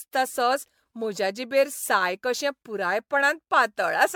sauce म्हज्या जिबेर साय कशें पुरायपणान पातळ्ळां